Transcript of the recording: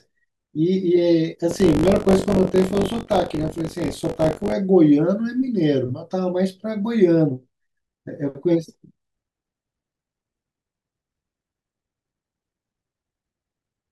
E, e, é, assim, a primeira coisa que eu notei foi o sotaque, né? Eu Falei assim, "Esse sotaque ou é goiano ou é mineiro, mas eu tava mais pra goiano. Eu conheci